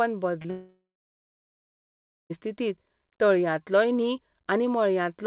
बदलत परिस्थितींत तळयांतलोय न्ही आनी मळयांतलोय